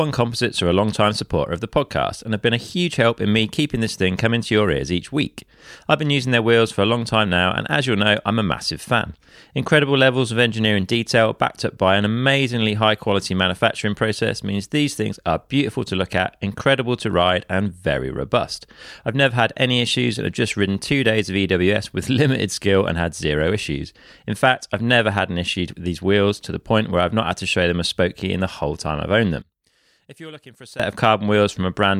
One Composites are a long-time supporter of the podcast and have been a huge help in me keeping this thing coming to your ears each week. I've been using their wheels for a long time now, and as you'll know, I'm a massive fan. Incredible levels of engineering detail, backed up by an amazingly high-quality manufacturing process, means these things are beautiful to look at, incredible to ride, and very robust. I've never had any issues, and have just ridden two days of EWS with limited skill and had zero issues. In fact, I've never had an issue with these wheels to the point where I've not had to show them a spoke key in the whole time I've owned them. If you're looking for a set of carbon wheels from a brand